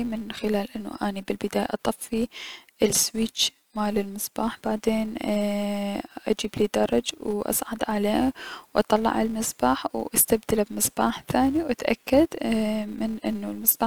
من خلال اني اني بالبداية اطفي السويج مال المصباح بعدين اي اجيبلي درج و اصعد عليه و اطلع المصباح و استبدله بمصباح ثاني و اتأكد انو المصباح